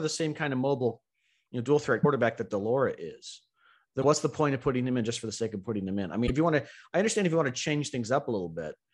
of the same kind of mobile, you know, dual threat quarterback that de Laura is, then what's the point of putting him in just for the sake of putting him in? I mean, if you want to, I understand if you want to change things up a little bit.